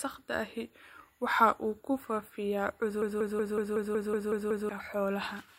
wasakhda ahi waxa uu ku faafiyaa cudurrada xoolaha.